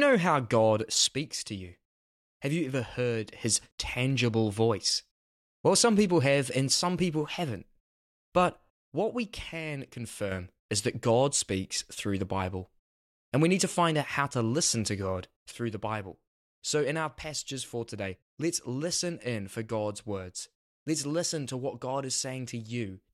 know how God speaks to you? Have you ever heard his tangible voice? Well, some people have and some people haven't. But what we can confirm is that God speaks through the Bible. And we need to find out how to listen to God through the Bible. So, in our passages for today, let's listen in for God's words. Let's listen to what God is saying to you